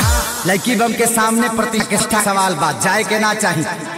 लड़की बम के सामने प्रतिष्ठा के सवाल बात जाए के ना चाहिए